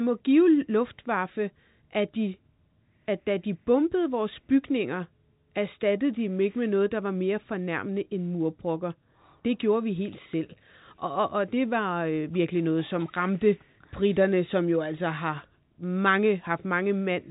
må give luftvaffe, at, de, at da de bombede vores bygninger, erstattede de dem ikke med noget, der var mere fornærmende end murbrokker. Det gjorde vi helt selv. Og, og, og det var øh, virkelig noget, som ramte britterne, som jo altså har mange, haft mange mand